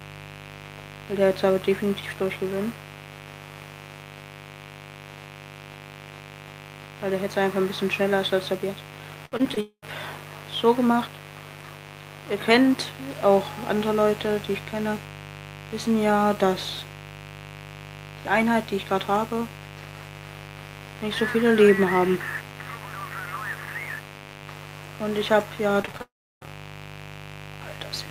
Weil der jetzt aber definitiv durchgewinnen. Weil der Hetzer einfach ein bisschen schneller ist als der b Und ich so gemacht, ihr kennt, auch andere Leute, die ich kenne, wissen ja, dass die Einheit, die ich gerade habe, nicht so viele Leben haben. Und ich habe, ja, du Alter, sehr